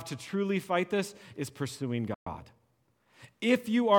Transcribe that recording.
to truly fight this is pursuing God. If you are